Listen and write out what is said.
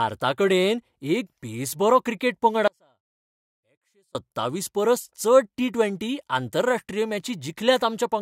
भारताकडेन एक बेसबरो क्रिकेट पंगड सत्तावीस परस चड टी ट्वेंटी आंतरराश्ट्रीय मॅची जिखल्यात आमच्या